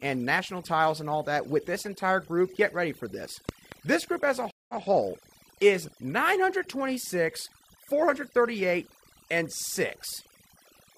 and national titles and all that with this entire group, get ready for this. This group as a whole is 926, 438, and 6.